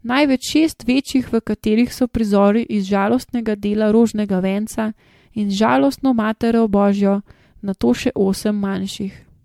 Najprej šest večjih, v katerih so prizori iz žalostnega dela rožnega venca in z Žalostno Materjo božjo, nato še osem manjših.